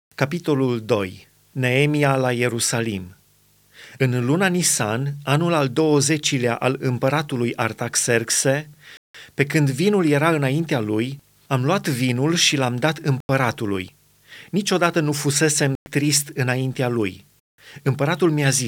Capitolul 2. Neemia la Ierusalim. În luna Nisan, anul al 20-lea al împăratului Artaxerxe, pe când vinul era înaintea lui, am luat vinul și l-am dat împăratului. Niciodată nu fusesem trist înaintea lui. Împăratul mi-a